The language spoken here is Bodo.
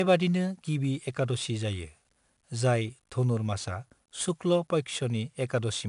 बेबादिनो गिबि एकादशी जायो, जाय धनुरमासा शुक्ल पक्षनि एकादशीमोन।